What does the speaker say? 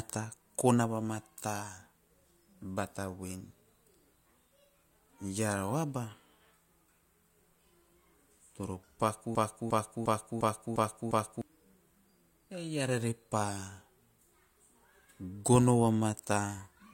nata, kona vamata bata vven eara o aba toro paku eara re pa gono vamata